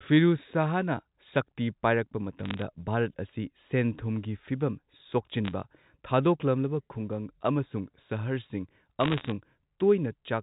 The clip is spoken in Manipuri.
ꯐꯤꯔꯨꯖ ꯁꯥꯍꯅ ꯁꯛꯇꯤ ꯄꯥꯢꯔꯛꯄ ꯃꯇꯝꯗ ꯚꯥꯔꯠ ꯑꯁꯤ ꯁꯦꯟ ꯊꯨꯝꯒꯤ ꯐꯤꯕꯝ ꯁꯣꯛꯆꯤꯟꯕ , ꯊꯥꯗꯣꯛꯂꯝꯂꯕ ꯈꯨꯡꯒꯪ ꯑꯃꯁꯨꯡ ꯁꯍꯔꯁꯤꯡ, ꯑꯃꯁꯨꯡ ꯇꯣꯏꯅ ꯆꯥꯛ